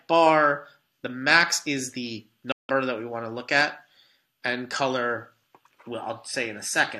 bar, the max is the number that we want to look at, and color, well, I'll say in a second,